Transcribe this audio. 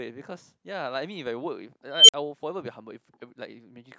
it because ya like I mean if I work I I will forever be humble if like imagine a